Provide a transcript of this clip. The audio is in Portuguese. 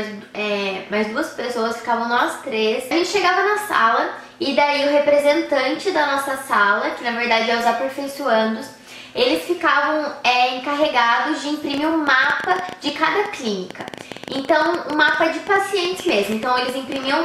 é, mais duas pessoas, ficavam nós três. A gente chegava na sala e daí o representante da nossa sala, que na verdade é os aperfeiçoandos, eles ficavam é, encarregados de imprimir um mapa de cada clínica. Então, um mapa de pacientes mesmo. Então, eles imprimiam